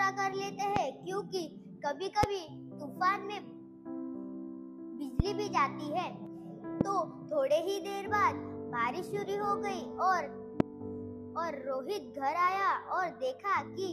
कर लेते हैं क्योंकि कभी कभी तूफान में बिजली भी जाती है तो थोड़े ही देर बाद बारिश शुरू हो गई और और रोहित घर आया और देखा कि